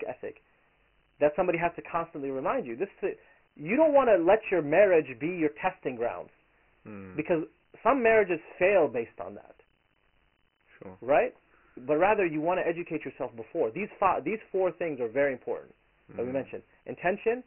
ethic, that somebody has to constantly remind you. This is, you don't want to let your marriage be your testing grounds, mm. because some marriages fail based on that. Sure. Right? But rather, you want to educate yourself before. These, five, these four things are very important that mm we mm-hmm. mentioned intention,